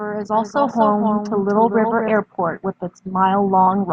is also home to Little River Airport with its mile-long